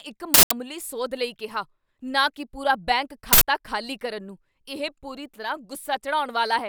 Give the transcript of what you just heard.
ਇੱਕ ਮਾਮੂਲੀ ਸੋਧ ਲਈ ਕਿਹਾ, ਨਾ ਕੀ ਪੂਰਾ ਬੈਂਕ ਖਾਤਾ ਖਾਲੀ ਕਰਨ ਨੂੰ! ਇਹ ਪੂਰੀ ਤਰ੍ਹਾਂ ਗੁੱਸਾ ਚੜ੍ਹਾਉਣ ਵਾਲਾ ਹੈ।